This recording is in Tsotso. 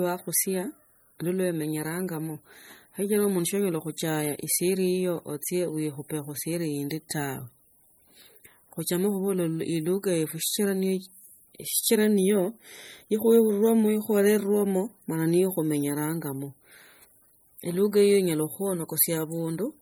losakhusia nilo nimenyerangamo kechila amundu sonyala khuchaya isiri iyo ochie olikhupe khusiri indi tawe khuchame khubola ilugha yefwe sichila ni yo yakhuebulusamo nakhulerwamo mala niyo khumenyelamo ilugha iyo inyala khukhuonekasia abundu